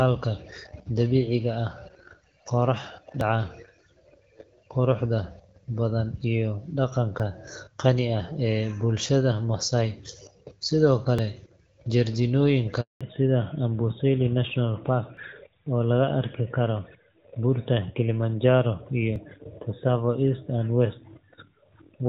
dabiiciga ah, qorrax dhaca quruxda badan iyo dhaqanka qani ah ee bulshada Maasai. Sidoo kale, jardiinooyin kale sida Amboseli National Park, oo laga arki karo buurta Kilimanjaro, iyo Tsavo East and West,